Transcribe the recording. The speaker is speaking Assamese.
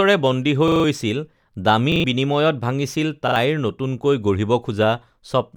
বন্দী হৈ ৰৈছিল দামী বিনিময়ত ভাঙিছিল তাইৰ নতুনকৈ গঢ়িব খোজা স্বপ্নৰ